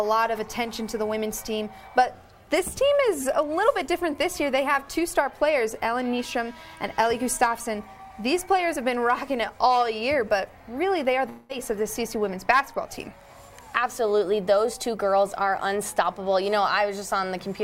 lot of attention to the women's team. But this team is a little bit different this year. They have two star players, Ellen Nystrom and Ellie Gustavsson. These players have been rocking it all year, but really they are the face of the CSU women's basketball team. Absolutely, those two girls are unstoppable. You know, I was just on the computer